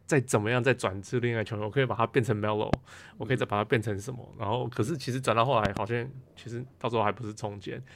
再怎么样，再转至另一个球员，我可以把它变成 Mellow，我可以再把它变成什么。然后可是其实转到后来，好像其实到时候还不是中间，